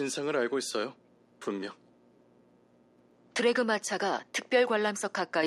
진상을 알고 있어요. 분명. 드래그 마차가 특별 관람석 가까이